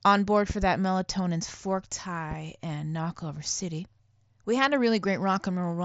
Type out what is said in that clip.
On board for that, Melatonin's Forked Tie and Knockover City. We had a really great Rock and Roll